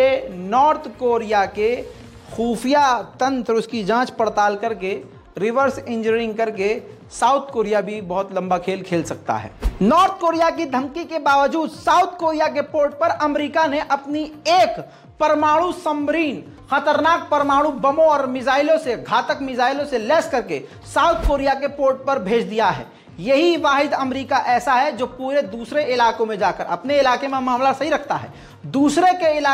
north Korea के खुफिया तंत्र उसकी जांच पड़ताल करके रिवर्स इंजीनियरिंग करके साउथ कोरिया भी बहुत लंबा खेल खेल सकता है नॉर्थ कोरिया की धमकी के बावजूद साउथ कोरिया के पोर्ट पर अमेरिका ने अपनी एक परमाणु समरीन खतरनाक परमाणु बमों और मिसाइलों से घातक मिसाइलों से लैस करके साउथ कोरिया के पोर्ट पर भेज दिया है यही वाहिद अमेरिका ऐसा है जो पूरे दूसरे इलाकों में जाकर अपने इलाके में मामला सही रखता है दूसरे के